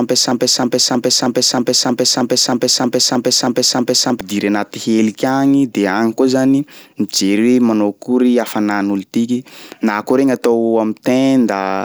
fampiasa ampidiry agnaty heliky agny de agny koa zany mijery hoe manao akory hafanàn'olo tiky na koa regny atao am'tenda,